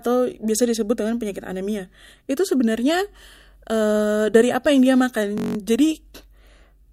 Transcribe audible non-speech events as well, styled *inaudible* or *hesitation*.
atau biasa yang disebut dengan penyakit anemia itu sebenarnya *hesitation* dari apa yang dia makan jadi